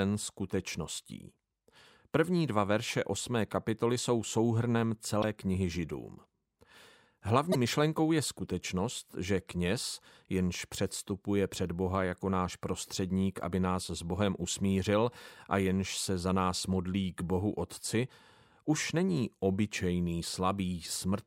skutečností. První dva verše osmé kapitoly jsou souhrnem celé knihy Židům. Hlavní myšlenkou je skutečnost, že kněz, jenž předstupuje před Boha jako náš prostředník, aby nás s Bohem usmířil a jenž se za nás modlí k Bohu Otci, už není obyčejný, slabý,